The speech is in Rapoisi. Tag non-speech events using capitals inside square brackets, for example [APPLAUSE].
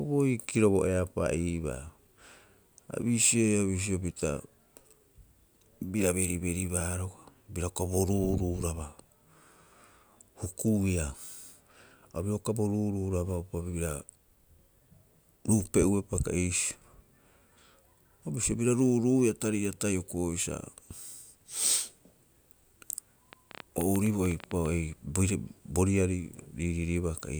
boikiro bo eapaa iibaa, a bisioea bisio pita bira beriberibaa rogaa, bira uka bo ru'uru'uraba hukuia. Ha bira uka bo ruuruu'uraba'upa biraa ruupe'uepe kai iisio. O bisio bira ruuruu'uia tari'ata, hioko'i sa o ouribii eipa'oo [HESITATION] bo riari a riiriiribaa kai